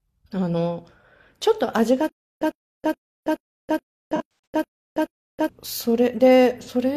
あのちょっと味がそれでそれ